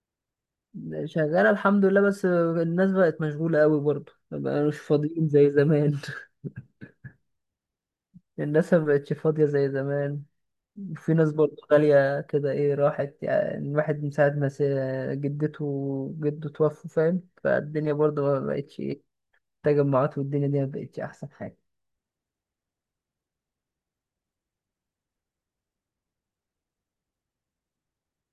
شغاله الحمد لله بس الناس بقت مشغوله قوي برضه ما بقوش فاضيين زي زمان الناس ما بقتش فاضية زي زمان وفي ناس برضه غالية كده ايه راحت يعني الواحد من ساعة ما س- جدته وجده توفوا فاهم فالدنيا برضه ما بقتش ايه التجمعات والدنيا دي ما بقتش أحسن حاجة